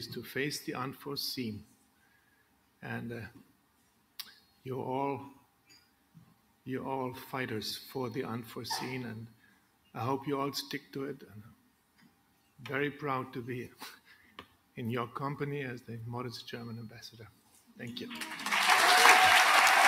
to face the unforeseen. And uh, you're all you're all fighters for the unforeseen and I hope you all stick to it. I'm very proud to be in your company as the Modest German ambassador. Thank you.